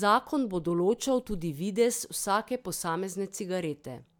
Zakon bo določal tudi videz vsake posamezne cigarete.